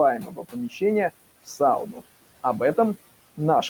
помещения в сауну. Об этом наш